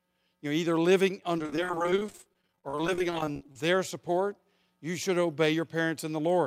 you know, either living under their roof or living on their support, you should obey your parents in the Lord.